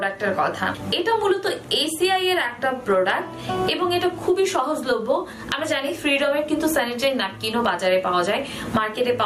প্রোডাক্টের কথা এটা মূলত এসিআই এর একটা প্রোডাক্ট এবং এটা খুবই সহজলভ্য আমরা জানি ফ্রিডমের কিন্তু স্যানিটারি ন্যাপকিনও বাজারে পাওয়া যায় মার্কেটে